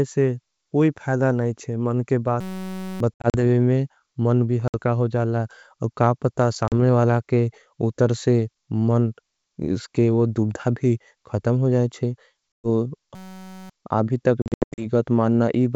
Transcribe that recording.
से कोई फायदा नहीं चे मन के बात बता देवे में। मन भी हलका हो जाला और का पता साम्रे वाला के उतर से। मन इसके वो दूब्धा भी खतम हो जाये चे आभी तक। बेकती गत मानना इबा